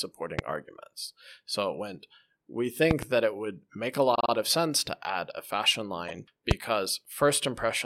supporting arguments. So it went we think that it would make a lot of sense to add a fashion line because first impressions